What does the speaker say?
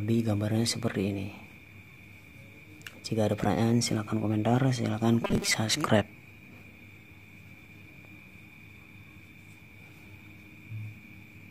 lebih gambarnya seperti ini jika ada pertanyaan silahkan komentar silahkan klik subscribe